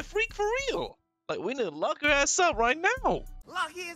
freak for real. Like, we need to lock her ass up right now. Lock his